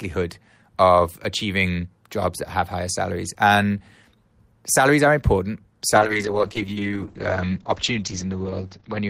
likelihood of achieving jobs that have higher salaries. And salaries are important, salaries are what give you um, opportunities in the world. When you